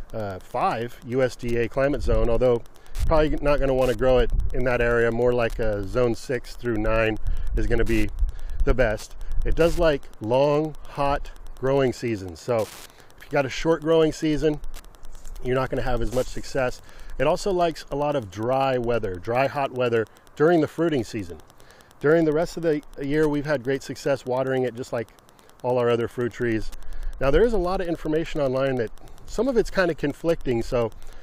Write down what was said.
uh, 5 USDA climate zone, although probably not going to want to grow it in that area. More like a uh, zone 6 through 9 is going to be the best it does like long, hot growing seasons. So if you got a short growing season, you're not going to have as much success. It also likes a lot of dry weather, dry, hot weather during the fruiting season. During the rest of the year, we've had great success watering it just like all our other fruit trees. Now, there is a lot of information online that some of it's kind of conflicting, so